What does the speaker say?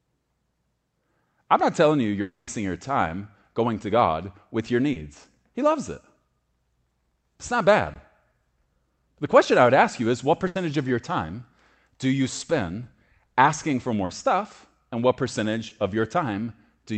I'm not telling you you're wasting your time going to God with your needs. He loves it. It's not bad. The question I would ask you is what percentage of your time do you spend asking for more stuff, and what percentage of your time do